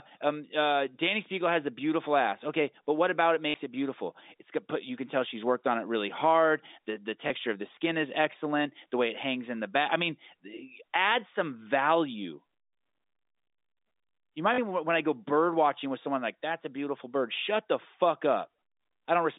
um, uh, Dani Speegle has a beautiful ass. Okay, but what about it makes it beautiful? It's got put. You can tell she's worked on it really hard. The the texture of the skin is excellent. The way it hangs in the back. I mean, add some value you might mean when I go bird watching with someone like that's a beautiful bird. Shut the fuck up. I don't